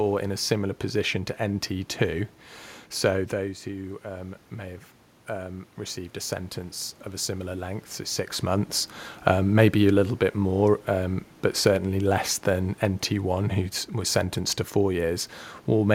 in a similar position to NT2, so those who um, may have um, received a sentence of a similar length, so six months, um, maybe a little bit more, um, but certainly less than NT1, who was sentenced to four years, will